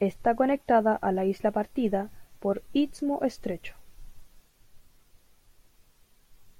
Está conectada a la Isla Partida por istmo estrecho.